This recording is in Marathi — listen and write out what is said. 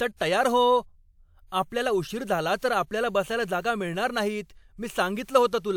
तयार हो! आपल्याला उशीर झाला तर आपल्याला बसायला जागा मिळणार नाहीत, मी सांगितलं होतं